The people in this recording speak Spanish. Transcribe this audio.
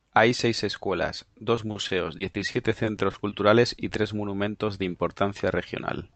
Hay seis escuelas, dos museos, diecisiete centros culturales y tres monumentos de importancia regional.